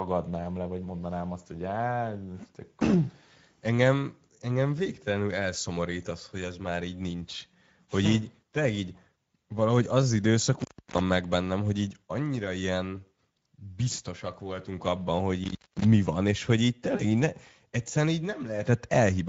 tagadnám le, vagy mondanám azt, hogy áh, akkor... engem, engem végtelenül elszomorít az, hogy ez már így nincs. Hogy így, te így, valahogy az időszak meg bennem, hogy így annyira ilyen biztosak voltunk abban, hogy mi van, és hogy így tényleg így ne, egyszerűen így nem lehetett elhibázni